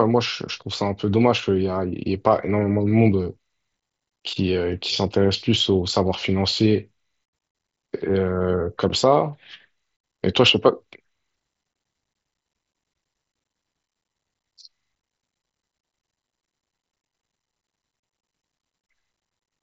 moi je, je trouve ça un peu dommage qu'il y a, il y ait pas énormément de monde qui, euh, qui s'intéresse plus au savoir financier euh, comme ça. Et toi, je sais pas.